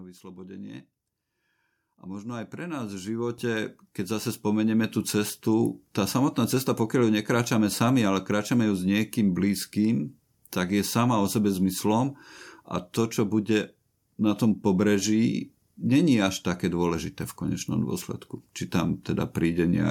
vyslobodenie. A možno aj pre nás v živote, keď zase spomenieme tú cestu, tá samotná cesta, pokiaľ ju nekráčame sami, ale kráčame ju s niekým blízkym, tak je sama o sebe zmyslom a to, čo bude na tom pobreží, není až také dôležité v konečnom dôsledku. Či tam teda príde